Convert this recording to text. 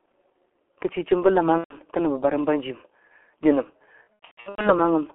ta chi chimba lamangngam tan nababaram ba janam jim bajanam ta chi chiim ba lamangngam